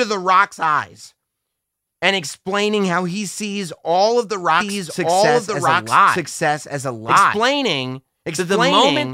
The Rock's eyes and explaining how he sees all of The Rock's success as a lie. Explaining that the moment